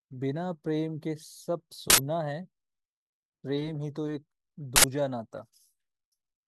बिना प्रेम के सब सूना है प्रेम ही तो एक दूजा नाता